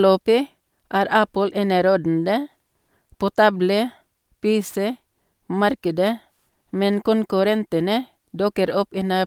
Foreløpig er Apple enerådende på tavle-pc-markedet, men konkurrentene dukker opp i nær